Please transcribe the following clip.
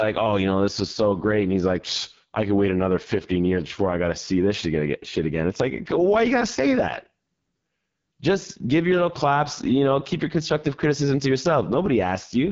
like oh you know this was so great and he's like i could wait another 15 years before i gotta see this shit again it's like why you gotta say that just give your little claps, you know, keep your constructive criticism to yourself. Nobody asked you.